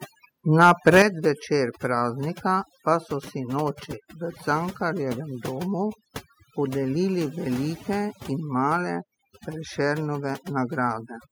Na predvečer praznika pa so sinoči v Cankarjevem domu podelili velike in male Prešernove nagrade.